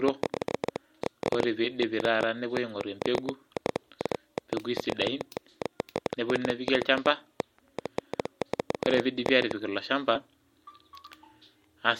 ore pee eidipi taata nepoi aingoru empegu, mpegui sidain nepoi nepiki olchampa, ore pee eidipi atipik ilo shamba, asi